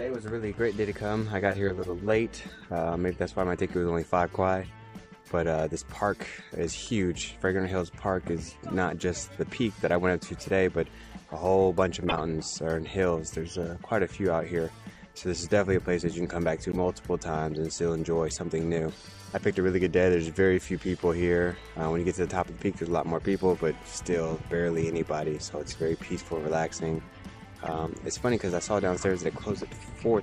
was a really great day to come. I got here a little late. Uh, maybe that's why my ticket was only 5 kwai. But uh, this park is huge. Fragrant Hills Park is not just the peak that I went up to today, but a whole bunch of mountains and hills. There's uh, quite a few out here. So this is definitely a place that you can come back to multiple times and still enjoy something new. I picked a really good day. There's very few people here. Uh, when you get to the top of the peak, there's a lot more people, but still barely anybody. So it's very peaceful, relaxing. Um, it's funny because I saw downstairs that it closed at